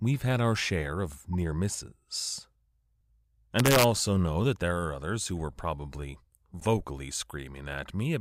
we've had our share of near misses. And I also know that there are others who were probably vocally screaming at me